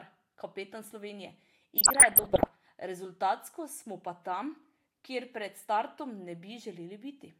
kapetan Slovenije: "Igra je dobra, rezultatsko smo pa tam, kjer pred startom ne bi želeli biti.